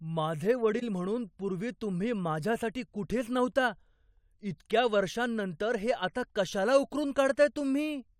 माझे वडील म्हणून पूर्वी तुम्ही माझ्यासाठी कुठेच नव्हता. इतक्या वर्षांनंतर हे आता कशाला उकरून काढताय तुम्ही?